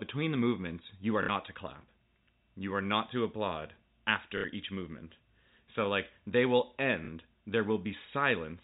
between the movements, you are not to clap. You are not to applaud after each movement. So, like, they will end, there will be silence,